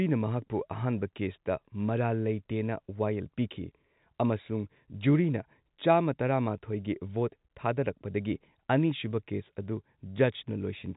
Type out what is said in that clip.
ꯃꯍꯥꯛꯄꯨ ꯑꯍꯥꯟꯕ ꯀꯦꯁꯇ ꯃꯔꯥꯜ ꯂꯩꯇꯦꯅ ꯋꯥꯌꯦꯜ ꯄꯤꯈꯤ, ꯑꯃꯁꯨꯡ ꯖꯨꯔꯤꯅꯥ ꯆꯥꯝꯃ ꯇꯔꯥꯃꯥꯊꯣꯏꯒꯤ ꯚꯣꯠ ꯊꯥꯗꯔꯛꯄꯗꯒꯤ ꯑꯅꯤꯁꯨꯕ ꯀꯦꯁ ꯑꯗꯨ ꯖꯖꯅ ꯂꯣꯢꯁꯤꯟꯈꯤ꯫